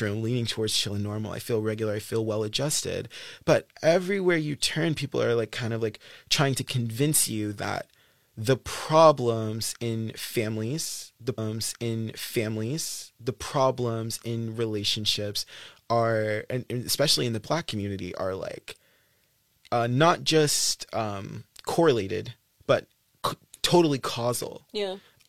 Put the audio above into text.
leaning towards chill and normal. I feel regular. I feel well adjusted, but everywhere you turn, people are like kind of like trying to convince you that the problems in families, the problems in relationships are, and especially in the black community are like, uh, not just um, correlated, but c- totally causal. Yeah.